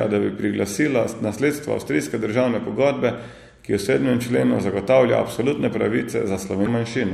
da bi priglasila nasledstvo Avstrijske državne pogodbe, ki v sedmem členu zagotavlja absolutne pravice za slovensko manjšino.